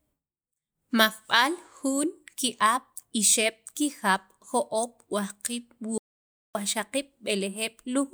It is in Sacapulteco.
Majb'al, juun, ki'ab', ixeb', kijab', jo'oob', wajqiib', wuquub', wajxaqiib', b'elejeeb' lujuuj